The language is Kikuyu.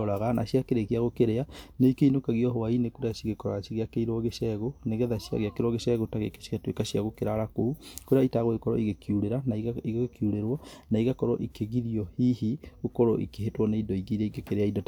na ciakĩrĩkia gũkĩrĩa nĩ ikĩinũkagio hwainĩ kũrĩa cigĩkoragwo ciakĩirwo gĩcegũ, nĩ getha ciagĩkĩrwo gĩcegũ ta gĩkĩ cigatuĩka cia gũkĩrara kũu, kũrĩa itagũgĩkorwo igĩkiurĩra na igĩkiurĩrwo na igakorwo ikĩgirio hihi gũkorwo ikĩhĩtwo nĩ indo ingĩ irĩa ingĩkĩrĩaga indo